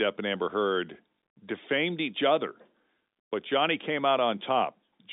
Depp and Amber Heard defamed each other, but Johnny came out on top.